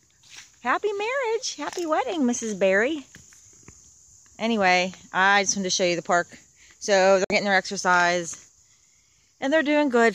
Happy marriage. Happy wedding, Mrs. Barry. Anyway, I just wanted to show you the park. So they're getting their exercise. And they're doing good.